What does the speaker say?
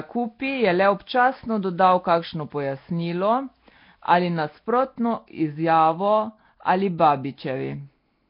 Jakupi je le občasno dodal kakšno pojasnilo ali nasprotno izjavo Alibabićevi.